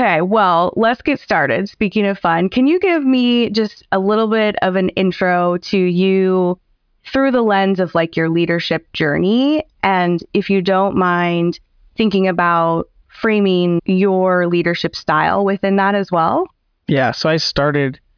Okay, well, let's get started. Speaking of fun, can you give me just a little bit of an intro to you through the lens of like your leadership journey? And if you don't mind thinking about framing your leadership style within that as well? Yeah, so I started